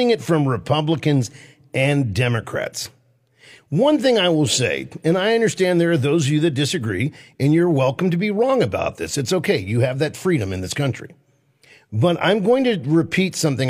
it from Republicans and Democrats. One thing I will say, and I understand there are those of you that disagree, and you're welcome to be wrong about this. It's okay. You have that freedom in this country. But I'm going to repeat something